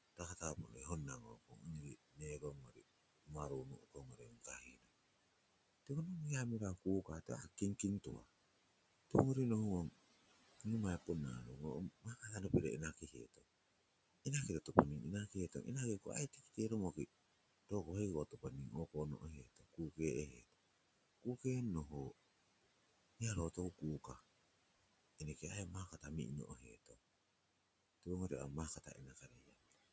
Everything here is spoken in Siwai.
Tatapu noi honnna ngokong ongyori nekonngori rumaru nu'kong ngori ongi kahihnoki. Tiko hiya mirahu kukah kingking tuhah. Tiwogori nohungon nommai ponna nohurungong ong mahkata nopiro inakihetong, inakiro toponing inakiku aii tikite romoki roko toponing o'kono'hetong kuke'hetong. Kukenno ho hiya ro toku kuka, eneke hoi mahkata mi'no'heton. Tiwongori ong mahkata inakarei hiya mirahu.